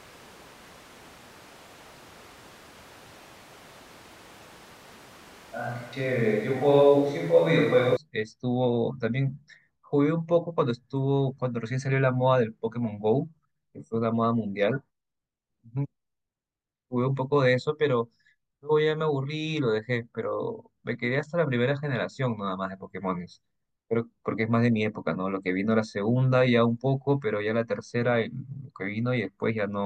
Ah, qué chévere. Yo he jugado, sí he jugado videojuegos. Estuvo, también jugué un poco cuando estuvo, cuando recién salió la moda del Pokémon Go, que fue la moda mundial. Ujú. Jugué un poco de eso, pero luego ya me aburrí y lo dejé. Pero me quedé hasta la primera generación nada más de Pokémones. Pero, porque es más de mi época, ¿no? Lo que vino la segunda ya un poco, pero ya la tercera, el- lo que vino y después ya